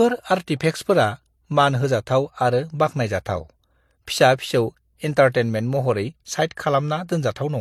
आर्टिफेक्सफोरा मान होजाथाव आरो बाख्नायजाथाव, फिसा-फिसौ एन्टारटेनमेन्ट महरै साइड खालामना दोनजाथाव